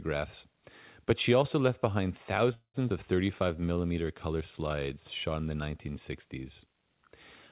serigraphs, but she also left behind thousands of 35mm color slides shot in the 1960s.